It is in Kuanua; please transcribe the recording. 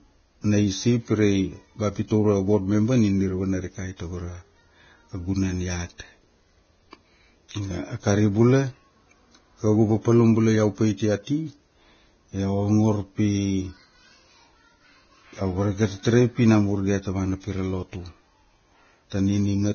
na isi pirai, ba pi taurua ward memebr nin dira vanarikai tago ra gunan iat. A kari bula, kaugu papalum bula iau paitia ati, iau ongor pi, iau varagat tarai pi diata vana pira lotu tanina i